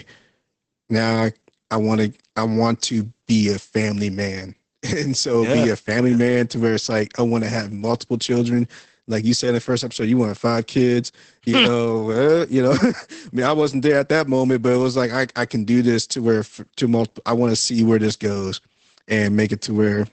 now I, I want to, I want to be a family man. And so yeah. be a family yeah. man to where it's like, I want to have multiple children like you said in the first episode, you want five kids. You hmm. know, uh, you know. I mean, I wasn't there at that moment, but it was like I, I can do this to where to multiple. I want to see where this goes and make it to where,